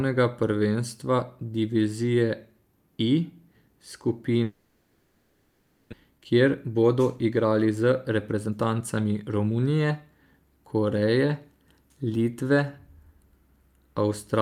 prvenstva Divizije I, skupina kjer bodo igrali z reprezentancami Romunije, Koreje, Litve,